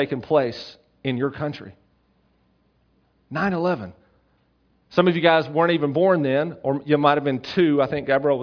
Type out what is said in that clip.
taken place in your country. 9 11. Some of you guys weren't even born then, or you might have been two. I think Gabriel